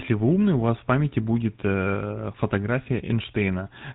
вы умный, у вас в памяти будет э, фотография Эйнштейна,